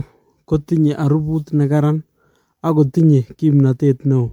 kotinye aruput ne karan ak kotinye kimatet ne o